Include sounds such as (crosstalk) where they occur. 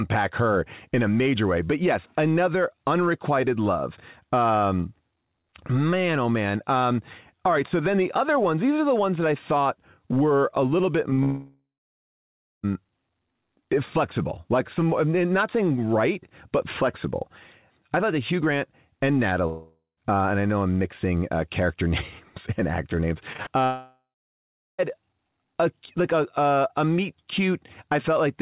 unpack her in a major way. But yes, another unrequited love. Um man, oh man. Um all right, so then the other ones, these are the ones that I thought were a little bit more flexible. Like some I'm not saying right, but flexible. I thought that Hugh Grant and Natalie, uh, and I know I'm mixing uh, character (laughs) names and actor names, um, had a like a a, a meet cute. I felt like